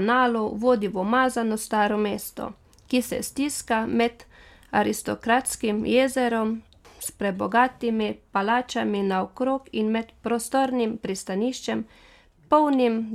kanalov vodi v umazano staro mesto, ki se stiska med aristokratskim jezerom s prebogatimi palačami naokrog in med prostornim pristaniščem, polnim